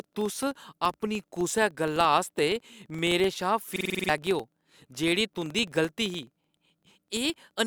तुस अपनी कुसै गल्ला आस्तै मेरे शा लैगेओ जेह्ड़ी तुंʼदी गलती ही। एह्